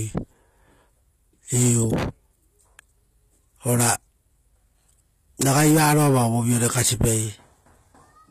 iu, oraa ragai varoa vao voviore kasipai,